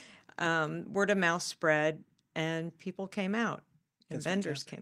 Um, word of mouth spread, and people came out, and That's vendors fantastic.